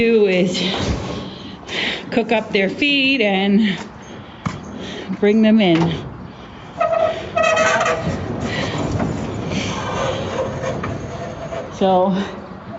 do is cook up their feed and bring them in. So